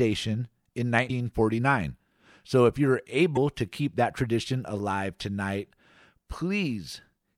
station in 1949. So if you're able to keep that tradition alive tonight, please